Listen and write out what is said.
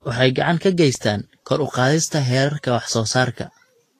Waxay gacan ka geystaan ??kor u qaadista heerarka wax soo saarka.